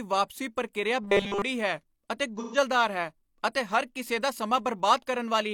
ਵਾਪਸੀ ਪ੍ਰਕਿਰਿਆ ਬੇਲੋੜੀ ਹੈ ਅਤੇ ਗੁੰਝਲਦਾਰ ਹੈ ਅਤੇ ਹਰ ਕਿਸੇ ਦਾ ਸਮਾਂ ਬਰਬਾਦ ਕਰਨ ਵਾਲੀ